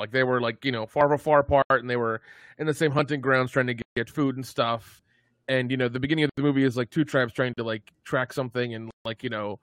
Like they were like you know far far apart and they were in the same hunting grounds trying to get food and stuff. And you know the beginning of the movie is like two tribes trying to like track something and like you know